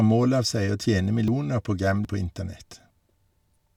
mål av seg å tjene millioner på gambling på internett.